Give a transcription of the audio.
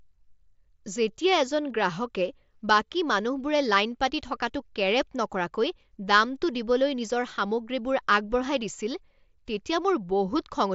যেতিয়া এজন গ্ৰাহকে বাকী মানুহবোৰে লাইন পাতি থকাটো কেৰেপ নকৰাকৈ দামটো দিবলৈ নিজৰ সামগ্ৰীবোৰ আগবঢ়াই দিছিল তেতিয়া মোৰ বহুত খং